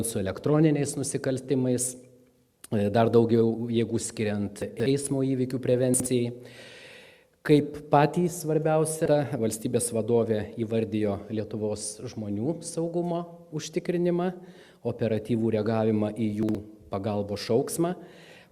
su elektroniniais nusikaltimais, e, dar daugiau jėgų skiriant eismo įvykių prevencijai kaip patį svarbiausią valstybės vadovė įvardijo Lietuvos žmonių saugumo užtikrinimą, operatyvų reagavimą į jų pagalbo šauksmą,